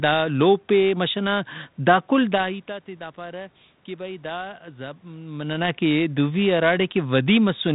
the loop اے مَش ئنا دا کل دا ہیتاتے دا پارہ کہ بھئی دا زبا ننا کہ دوی ہراڑے کہ ودی مسُنے